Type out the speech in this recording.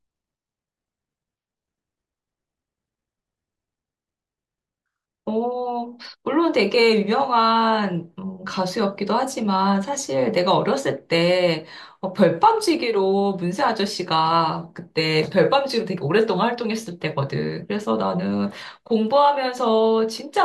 어, 물론 되게 유명한 음, 가수였기도 하지만 사실 내가 어렸을 때 어, 별밤지기로 문세 아저씨가 그때 별밤지기로 되게 오랫동안 활동했을 때거든. 그래서 나는 공부하면서 진짜